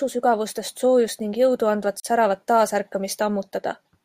ususügavustest soojust ning jõudu andvat säravat taasärkamist ammutada.